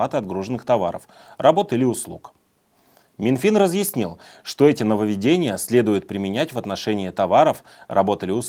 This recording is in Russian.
отгруженных товаров, работ или услуг. Минфин разъяснил, что эти нововведения следует применять в отношении товаров, работ или